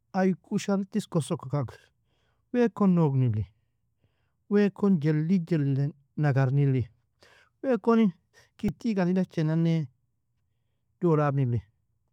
Ay kushar tisko soka kagr weakon nog nilli, weakon jellig jellinan agar nilli, weakoni kitiega ann idechie nanae dolab nilli.